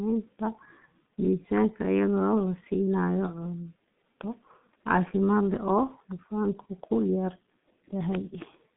xakamaynta miisaanka iyadoo la siinayo cunto caafimaad leh oo dufanku ku yar yahay.